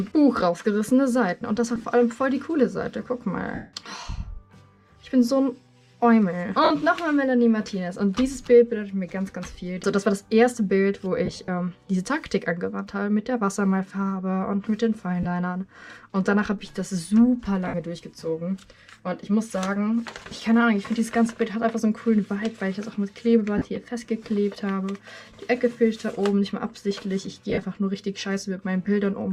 Buch rausgerissene Seiten. Und das war vor allem voll die coole Seite. Guck mal. Ich bin so ein Eumel. Und nochmal Melanie Martinez. Und dieses Bild bedeutet mir ganz, ganz viel. So, das war das erste Bild, wo ich ähm, diese Taktik angewandt habe mit der Wassermalfarbe und mit den Feinlinern. Und danach habe ich das super lange durchgezogen. Und ich muss sagen, ich keine Ahnung, ich finde, dieses ganze Bild hat einfach so einen coolen Vibe, weil ich das auch mit Klebeband hier festgeklebt habe. Die Ecke fehlt da oben, nicht mal absichtlich. Ich gehe einfach nur richtig scheiße mit meinen Bildern um.